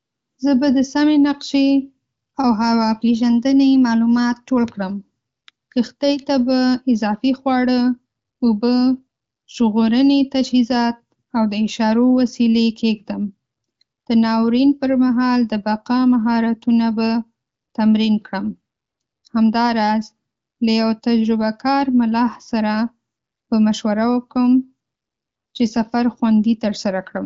زه به د سمې نقشې او هوا پېژندنې معلومات ټول کړم. کښتۍ ته به اضافي خواړه، اوبه، ژغورني تجهیزات او د اشارو وسیلې کېږدم. د ناورین پر مهال د بقا مهارتونه به تمرین کړم. همداراز، له یو تجربه‌کار ملاح سره به مشوره وکم چې سفر خوندي ترسره کړم.